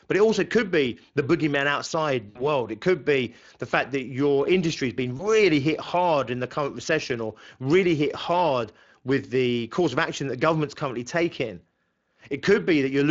but it also could be the boogeyman outside world. It could be the fact that your industry has been really hit hard in the current recession or really hit hard with the course of action that the government's currently taking. It could be that you're